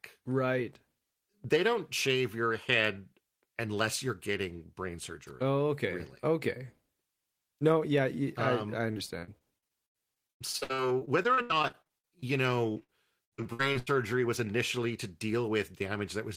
Right. They don't shave your head unless you're getting brain surgery. Oh, okay. Really. Okay. No, yeah, I, um, I understand. So whether or not, you know, the brain surgery was initially to deal with damage that was